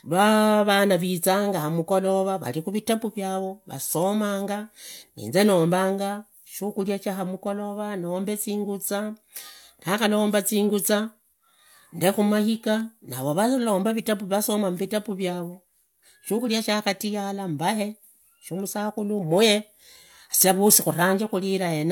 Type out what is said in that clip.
lwavana vizanga amukholova vari maritabu viavo vusamanga, inze nombanga shakhuri sha amugolova, nombe zinguza. ndakhalomba zinguza ndekhumaiga, navo valomba, shukhuria shamusarikhu muhe shushe vosi khavunje khurira